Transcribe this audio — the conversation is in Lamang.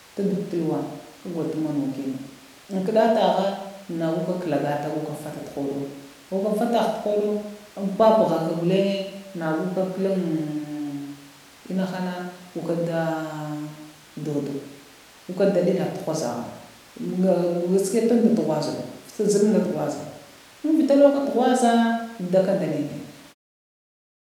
tukuwa kagolo ta manoko manzna kaɗataha na go ka klagata fata thhuɗo, goka fataha thhoɗo papavaka ghuna nago ka kaluŋ inahana goka da dodoj yoka daɗəla thahaza ɓuga sukuɗe tunda thnizalo ghuɓul da thuza ŋ vita ɗowaka thu nvaza daka daneɗe, amŋ vita ɗowaka